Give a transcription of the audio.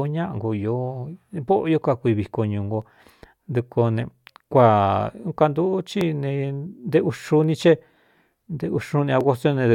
ñáꞌa n vóꞌo io kakui viko ñuu ngo dɨknkuā kantūꞌu ti ne nteuxuu ni ce nte uxuun ni a gostó ne dɨ